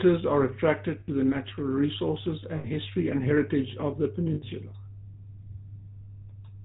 Visitors are attracted to the natural resources, and history and heritage of the peninsula.